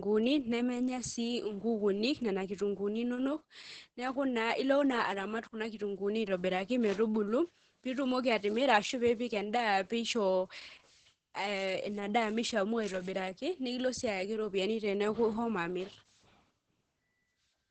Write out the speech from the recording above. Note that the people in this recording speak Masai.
kitunkuuni nemenya sii inkukunik nena kitunkuuni inonok neeku ilo aramat kuna kitunkuuni aitobiraki metubu peeitumoki atimira ashuu piipik endaa peisho ina daa meishamu aitobiraki nikilo sii ayaki iropiyiani teneku ishomo amir.